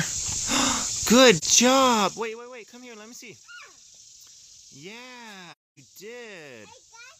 Good job. Wait, wait, wait. Come here. Let me see. Yeah, did. I got